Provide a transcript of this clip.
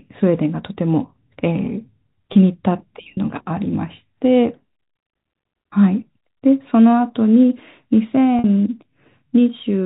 スウェーデンがとても、えー気に入ったっていうのがありまして、はい。で、その後に2020、